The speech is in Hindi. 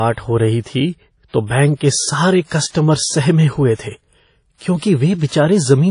हो रही थी तो बैंक के सारे कस्टमर सहमे हुए थे, क्योंकि वे बेचारे ज़मीन